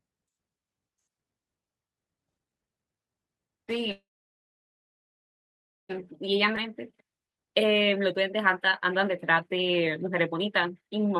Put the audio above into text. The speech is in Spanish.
sí, y ella me supuestamente eh, los duendes anda- andan detrás de mujeres bonitas y mi